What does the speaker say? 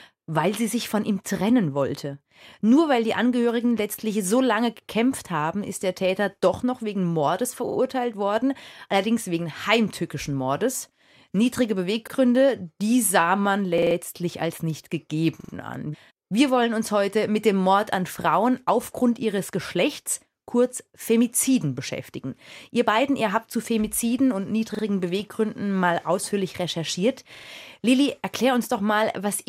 weil sie sich von ihm trennen wollte. Nur weil die Angehörigen letztlich so lange gekämpft haben, ist der Täter doch noch wegen Mordes verurteilt worden, allerdings wegen heimtückischen Mordes. Niedrige Beweggründe, die sah man letztlich als nicht gegeben an. Wir wollen uns heute mit dem Mord an Frauen aufgrund ihres Geschlechts kurz Femiziden beschäftigen. Ihr beiden, ihr habt zu Femiziden und niedrigen Beweggründen mal ausführlich recherchiert. Lili, erklär uns doch mal, was